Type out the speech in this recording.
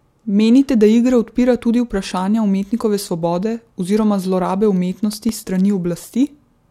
Menite, da igra odpira tudi vprašanja umetnikove svobode oziroma zlorabe umetnosti s strani oblasti?